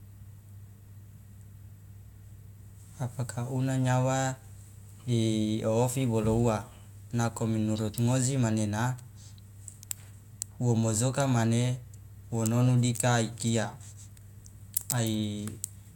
apaka una nyawa iofi bolo uwa nako menurut ngoji manena womojoka mane wo nonu dika ai kia ai